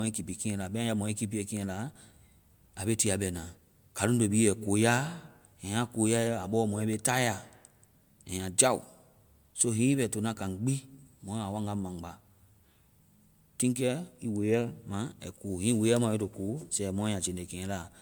mɔɛ kipi keŋla. Ya kipie keŋla, a be tia bɛna. Kaŋluŋde bi ai koya. Hiŋi a koyae, bɔ mɔɛ be taayɛa. So hiŋi ii bɛ to na kaŋ gbi, mɔ a waŋga maŋgba, tiŋkɛ ii weɛ ma wo ai to ko, sɛ mɔɛ a jɛnikeŋla.